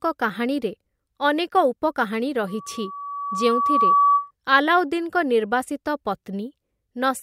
କାହାଣୀରେ ଅନେକ ଉପ-କାହାଣୀ ରହିଛି, ଯେଉଁଥିରେ ଆଲାଉଦ୍ଦିନ୍‌ଙ୍କ ନିର୍ବାସିତ ପତ୍ନୀ,